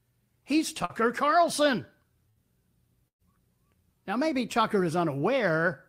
he's Tucker Carlson. Now, maybe Tucker is unaware